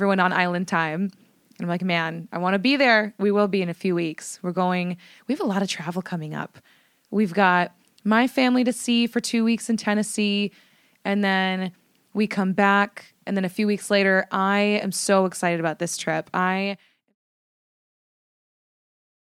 everyone on island time. And I'm like, man, I want to be there. We will be in a few weeks. We're going, we have a lot of travel coming up. We've got my family to see for two weeks in Tennessee. And then we come back. And then a few weeks later, I am so excited about this trip. I am being flown to California, to